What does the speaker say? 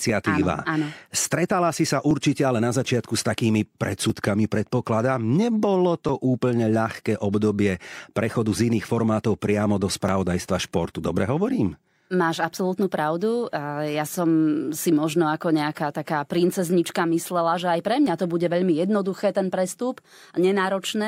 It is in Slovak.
iniciatíva. Áno, áno. Stretala si sa určite ale na začiatku s takými predsudkami, predpokladám. Nebolo to úplne ľahké obdobie prechodu z iných formátov klientov priamo do spravodajstva športu. Dobre hovorím? Máš absolútnu pravdu. Ja som si možno ako nejaká taká princeznička myslela, že aj pre mňa to bude veľmi jednoduché ten prestup, nenáročné,